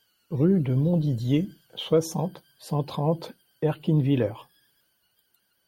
Rue de Montdidier, soixante, cent trente Erquinvillers